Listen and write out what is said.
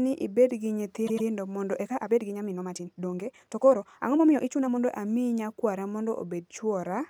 ni ibed gi nyithindo mondo eka abed gi nyaminwa matin, donge? To koro, ang'o momiyo ichuna mondo amiyi nyakwara mondo obed chwora?